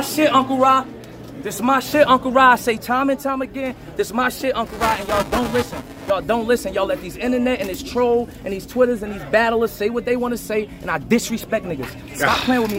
shit, Uncle Rock. This my shit, Uncle Rod. Say time and time again, this my shit, Uncle Rod, and y'all don't listen. Y'all don't listen. Y'all let these internet and this troll and these Twitters and these battlers say what they want to say, and I disrespect niggas. Stop playing with me,